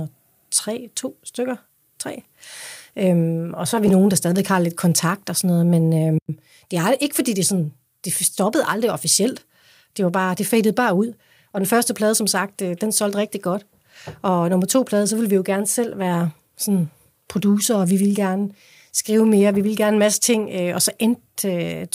2003, to stykker, tre. Øhm, og så er vi nogen, der stadig har lidt kontakt og sådan noget, men øhm, det er ikke fordi, det, sådan, det stoppede aldrig officielt. Det var bare, det faded bare ud. Og den første plade, som sagt, øh, den solgte rigtig godt. Og nummer to plade, så ville vi jo gerne selv være sådan producer, og vi ville gerne skrive mere, vi ville gerne en masse ting, øh, og så endte øh,